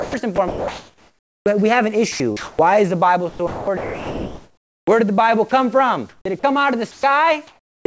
first and foremost, have, we have an issue. Why is the Bible so important to you? Where did the Bible come from? Did it come out of the sky? Did